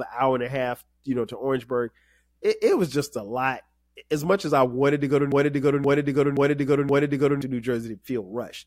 hour and a half, you know, to Orangeburg. It, it was just a lot. As much as I wanted to go to New to New Jersey to feel rushed.